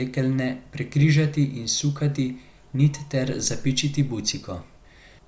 klekeljne, prekrižati in sukati nit ter zapičiti buciko.